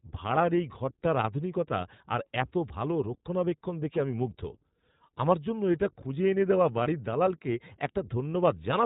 ভাড়ার এই ঘরটার আধুনিকতা আর এত ভালো রক্ষণাবেক্ষণ দেখে আমি মুগ্ধ! আমার জন্য এটা খুঁজে এনে দেওয়া বাড়ির দালালকে একটা ধন্যবাদ